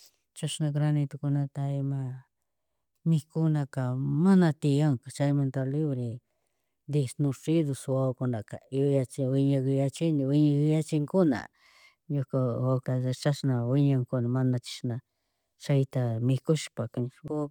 Chashna granitukunata ima mikuna ka mana tiyanka chaymanta libre, desnutrido wawakunaka yuyachi, wiñak yuyachini, wiñay yunachinkuna, ñuka wawakunamanta kallarish chashna wiñankuna mana chishna chayta mikushpaka,